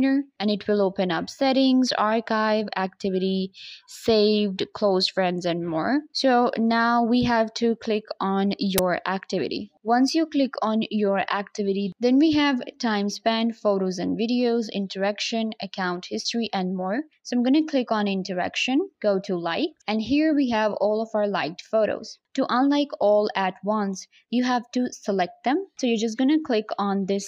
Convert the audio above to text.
and it will open up settings, archive, activity, saved, close friends and more. So now we have to click on your activity. Once you click on your activity, then we have time spent, photos and videos, interaction, account history, and more. So I'm going to click on interaction, go to like, and here we have all of our liked photos. To unlike all at once, you have to select them. So you're just going to click on this